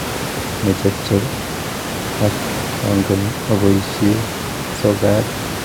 ne chechep, ak angen apaishe sokat